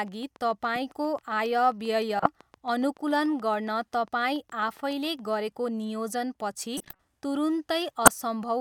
लागि तपाईँको आय व्यय अनुकूलन गर्न तपाईँ आफैले गरेको नियोजनपछि तुरुन्तै असम्भव